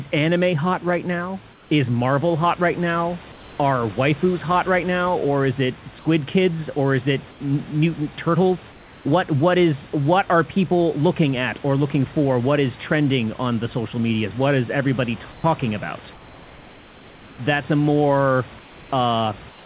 anime hot right now? Is Marvel hot right now? Are waifus hot right now, or is it Squid Kids, or is it Mutant Turtles? What what is what are people looking at or looking for? What is trending on the social medias? What is everybody talking about? That's a more uh,